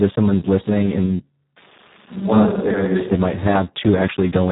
if someone's listening and one of the barriers that they might have to actually going